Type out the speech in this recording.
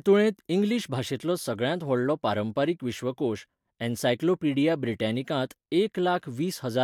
तुळेंत इंग्लीश भाशेंतलो सगळ्यांत व्हडलो पारंपारीक विश्वकोश, 'एनसाइक्लोपीडिया ब्रिटॅनिकां'त एक लाख वीस हजार